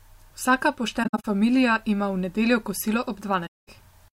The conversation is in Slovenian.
Vsaka poštena familija ima v nedeljo kosilo ob dvanajstih.